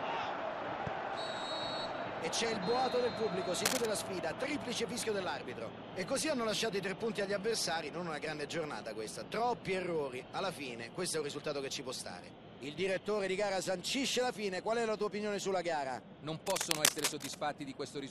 e c'è il boato del pubblico, si chiude la sfida, triplice fischio dell'arbitro. E così hanno lasciato i tre punti agli avversari, non una grande giornata questa, troppi errori, alla fine questo è un risultato che ci può stare. Il direttore di gara sancisce la fine, qual è la tua opinione sulla gara? Non possono essere soddisfatti di questo